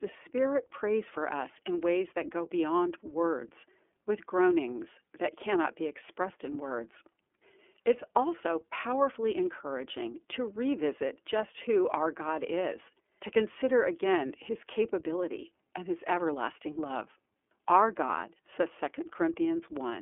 the Spirit prays for us in ways that go beyond words, with groanings that cannot be expressed in words. It's also powerfully encouraging to revisit just who our God is, to consider again his capability and his everlasting love. Our God, says 2 Corinthians 1,